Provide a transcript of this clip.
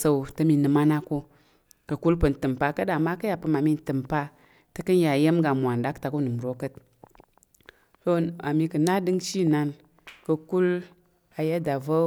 te mi nəm am na ko ka̱kul pa̱ ntəm pa̱ ka̱t ama ka̱ ya pa mmami təm pa̱ te ka̱ ya iya̱m ga mwa ndaktak unəm ro ka̱t to a mi ka̱ na adəngchi i nan ka̱kul a yaɗa va̱